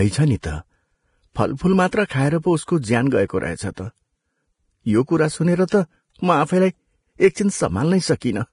रहिछ नि त। फलफुल मात्र खाएर पो उसको ज्यान गएको रहेछ त। यो कुरा सुनेर त म आफैलाई एक छिन सम्हाल्नै सकिनँ।